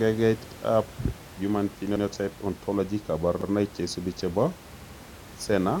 kibagengeitab human phenotype ontology kaborunoik cheisubi chebo sener